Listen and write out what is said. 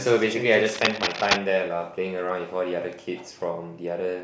so basically I just spend my time there lah playing around with all the other kids from the other